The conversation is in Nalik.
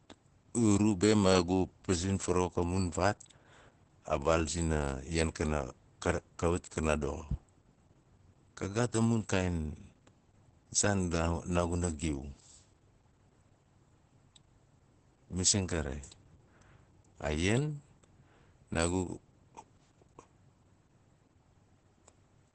Gu ru be ma gu piz in farawuk a mun faat, a vaal zina ian kana ka- rak- kawat kana doxo. K gaat a mun kaain saan naa xo naaguna giu, masing kari; a ian, naaguna maas